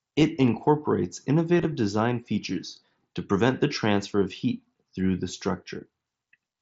It incorporates innovative design features to prevent the transfer of heat through the structure.